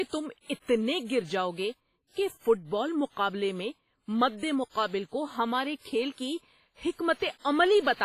تم اتنے گر جاؤ گے کہ فٹ بال مقابلے میں مد مقابل کو ہمارے کھیل کی حکمت عملی بتا